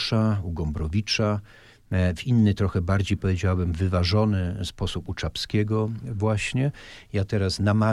Miłosza, u Gombrowicza, E, w inny, trochę bardziej powiedziałbym wyważony sposób u Czapskiego właśnie. Ja teraz namawiam,